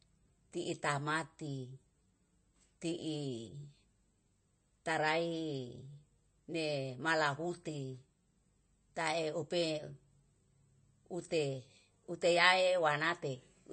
tiita mati tii tarae me malahuti tae ope ute ute yae wante. Ute yae wanate,